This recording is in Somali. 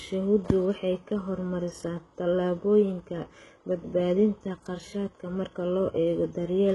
warshaduhu waxay ka hormarisaa tallaabooyinka badbaadinta kharashka marka loo eego daryeelka